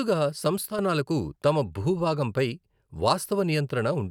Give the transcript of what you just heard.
సంస్థానాలకు తమ భూభాగంపై వాస్తవ నియంత్రణ